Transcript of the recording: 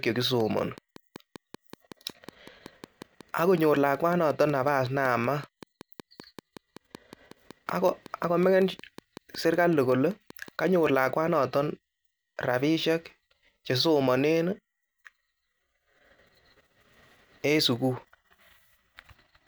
che kisomoni, akonyor lakwanaton nabas ne yamat, ako maken serikali kole kanyor lakwanaton rabiisiek che somanen ii en sukul.